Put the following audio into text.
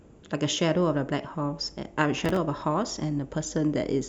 like a shadow of the black horse a a shadow of a horse and a person that is